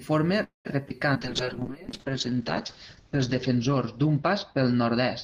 informe replicant els arguments presentats pels defensors d'un pas pel nord-est.